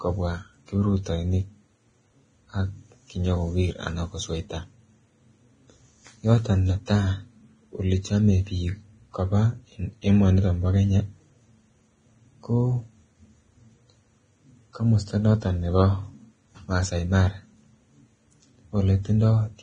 kobwa kiprutoinik kinyikoker anan kosweita yoton netai ole chomei biik koba en emonito bo Kenya ko komosta noton nebo masaai mara ole tindoi